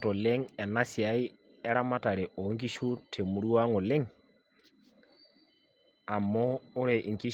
oleng' ena siai eramatare oo nkishu temurua ang' oleng', amu ore nkishu